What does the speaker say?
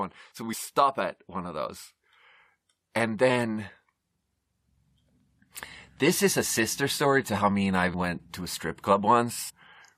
one. So we stop at one of those. And then this is a sister story to how me and Ivan went to a strip club once,